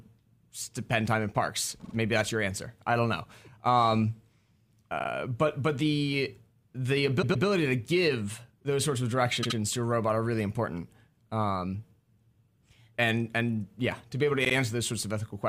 spend time in parks. Maybe that's your answer. I don't know. Um, uh, but but the the ability to give those sorts of directions to a robot are really important. Um, and and yeah, to be able to answer those sorts of ethical